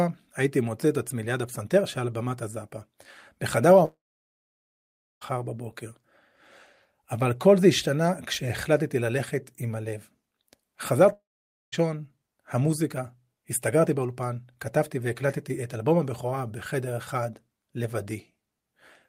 הייתי מוצא את עצמי ליד הפסנתר שעל במת הזאפה. בחדר האומנים מחר בבוקר. אבל כל זה השתנה כשהחלטתי ללכת עם הלב. חזרתי הראשון, המוזיקה, הסתגרתי באולפן, כתבתי והקלטתי את אלבום הבכורה בחדר אחד, לבדי.